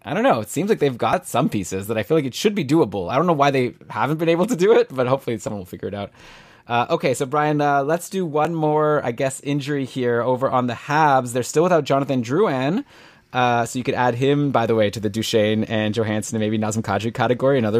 I don't know, it seems like they've got some pieces that I feel like it should be doable. I don't know why they haven't been able to do it, but hopefully someone will figure it out. Uh, okay, so Brian, uh, let's do one more, I guess, injury here over on the Habs. They're still without Jonathan Drouin, uh, so you could add him, by the way, to the Duchene and Johansen and maybe Nazem Kadri category, another